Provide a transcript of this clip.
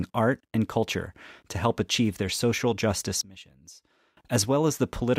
art and culture to help achieve their social justice missions, as well as the political